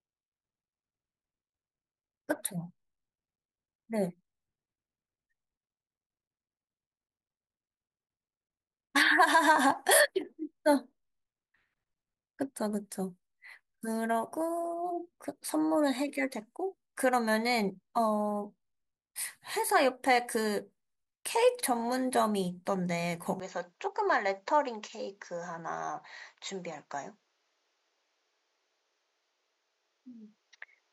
그쵸? 네. 그쵸, 그쵸, 그쵸. 그러고, 그 선물은 해결됐고, 그러면은, 어, 회사 옆에 그 케이크 전문점이 있던데, 거기서 조그만 레터링 케이크 하나 준비할까요? 음,